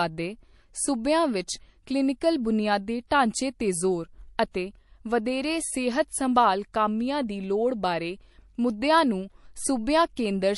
ਵਾਧੇ, ਸੂਬਿਆਂ ਵਿੱਚ ਕਲੀਨਿਕਲ ਬੁਨਿਆਦੀ ਢਾਂਚੇ ਤੇ ਜ਼ੋਰ ਅਤੇ ਵਧੇਰੇ ਸਿਹਤ ਸੰਭਾਲ ਕਾਮਿਆਂ ਦੀ ਲੋੜ ਬਾਰੇ ਮੁੱਦਿਆਂ ਨੂੰ ਸੂਬਿਆਂ ਕੇਂਦਰ